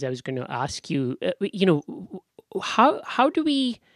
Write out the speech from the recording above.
I was going to ask you. Uh, you know, how how do we